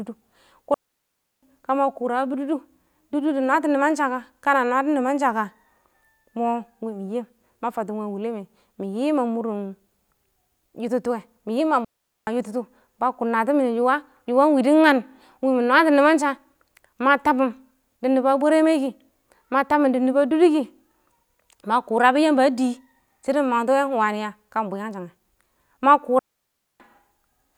dʊdʊ, kɔn na mɪ kʊrawɛ dɔ dʊdʊ, dʊdʊ dɪ nwatɔ nɪmansha ka, ka na nwadɔ nɪmansha ka ɪng mɔ wɪ mɪ yɪm, ma fatɪm wangɪn wulə mɛ, mɪ yɪm a mʊrɪn yʊtʊtʊ wɛ, mɪ yɪɪmm a ma yʊtʊtʊ ba tɪmɪn yʊwa, yʊwa ɪng wɪ dɪ ngan ɪng wɪ mɪ nwatɔ nɪmansha ma tabʊm dɪ nɪbɔ a bwɛrɛ mɛ kɪ, ma tabɔm dɪ nɪbɔ a dʊdʊ kɪ, ma kʊrabɔ yamba a dɪ, shɪdɔ mɪ mangtɔ wɛ ɪng wa nɪ a? ka bwɪɪyangshang a? ma kʊrabɔ